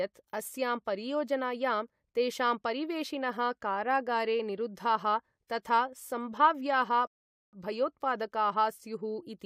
यत् अस्यां परियोजनायां तेषां परिवेशिनः कारागारे निरुद्धाः तथा संभाव्याः भयोत्पादकाः स्युः इति।